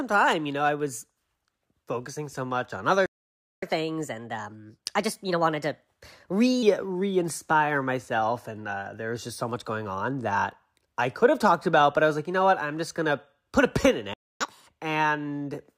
some time. You know, I was focusing so much on other things, and um, I just you know wanted to re re inspire myself. And uh, there was just so much going on that I could have talked about, but I was like, you know what? I'm just gonna put a pin in it and